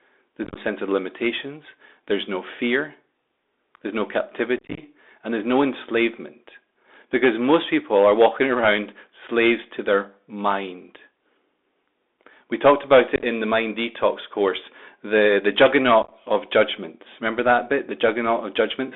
there's no sense of limitations, there's no fear, there's no captivity, and there's no enslavement because most people are walking around slaves to their mind. We talked about it in the Mind Detox course, the, the juggernaut of judgments. Remember that bit? The juggernaut of judgments